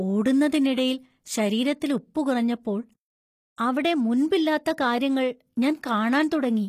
ഓടുന്നതിനിടയിൽ ശരീരത്തിൽ ഉപ്പ് കുറഞ്ഞപ്പോൾ, അവിടെ മുൻപില്ലാത്ത കാര്യങ്ങൾ ഞാൻ കാണാൻ തുടങ്ങി.